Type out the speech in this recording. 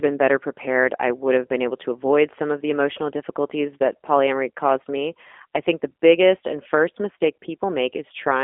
been better prepared, I would have been able to avoid some of the emotional difficulties that polyamory caused me. I think the biggest and first mistake people make is trying